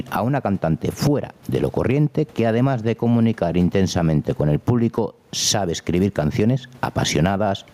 a una cantante fuera de lo corriente que además de comunicar intensamente con el público, sabe escribir canciones apasionadas